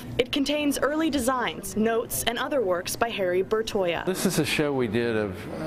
It contains early designs, notes, and other works by Harry Bertoia. This is a show we did of